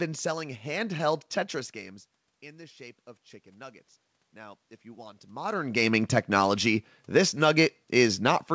been selling handheld Tetris games in the shape of chicken nuggets. Now, if you want modern gaming technology, this nugget is not for